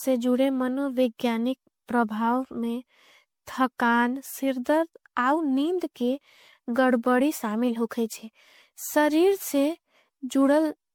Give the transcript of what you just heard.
से जुड़े मनोविज्ञानिक प्रभाव में थखान। सिरदर्ध आउ नींद के गडबड़ी सामिल होकेचे सरीर। से जुड़ल